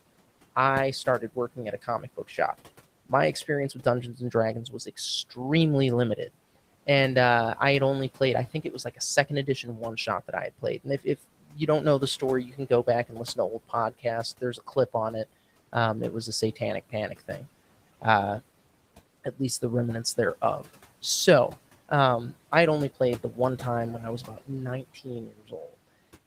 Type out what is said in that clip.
I started working at a comic book shop. My experience with Dungeons and Dragons was extremely limited and uh, I had only played, I think it was like a second edition one shot that I had played. And if, if you don't know the story, you can go back and listen to old podcasts. There's a clip on it. Um, it was a satanic panic thing, uh, at least the remnants thereof. So um, I had only played the one time when I was about 19 years old,